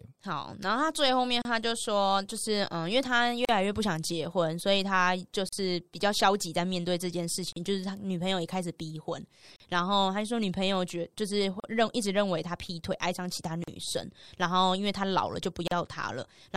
好，然后他最后面他就说，就是嗯，因为他越来越不想结婚，所以他就是比较消极在面对这件事情，就是他女朋友也开始逼婚，然后他就说女朋友觉就是认一直认为他劈腿爱上其他女生，然后因为他老了就不要他了，然